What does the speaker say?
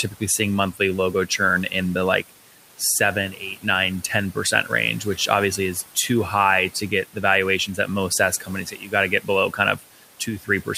typically seeing monthly logo churn in the like seven, eight, nine, ten 10% range, which obviously is too high to get the valuations that most SaaS companies get. You got to get below kind of two, 3%